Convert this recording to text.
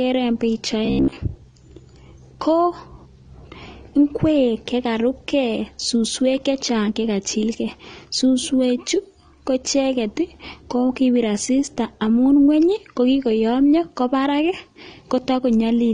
en pichaini ko ing'wek chekarubke, suswek chechang chekachilkee, suswechu ko icheket ko kobir asista amun ngweny ko kikoyomnyo ko barak ko tokonyolilen.